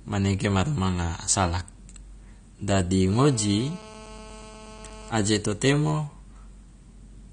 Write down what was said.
manege ma romanga salak. Dadi ngoji aje to temo